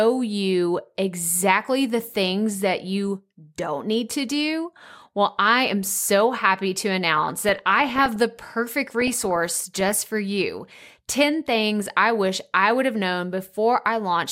you exactly the things that you don't need to do? Well, I am so happy to announce that I have the perfect resource just for you 10 things I wish I would have known before I launched